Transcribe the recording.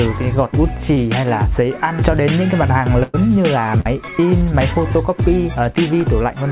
từ cái gọt bút chì hay là giấy ăn cho đến những cái mặt hàng lớn như là máy in, máy photocopy, ờ, TV, tủ lạnh vân